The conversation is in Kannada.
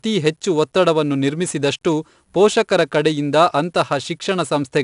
ಅತೀ ಹೆಚ್ಚು ಒತ್ತಡವನ್ನು ನಿರ್ಮಿಸಿದಷ್ಟು ಪೋಷಕರ ಕಡೆಯಿಂದ ಅಂತಹ ಶಿಕ್ಷಣ